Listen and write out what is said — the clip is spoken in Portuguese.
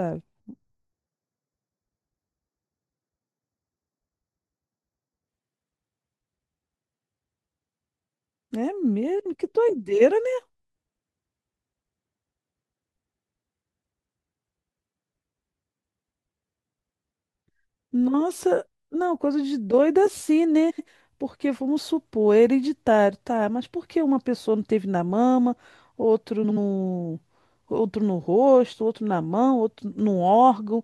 É mesmo? Que doideira, né? Nossa, não, coisa de doida assim, né? Porque vamos supor, é hereditário, tá? Mas por que uma pessoa não teve na mama, outro no, outro no rosto, outro na mão, outro no órgão,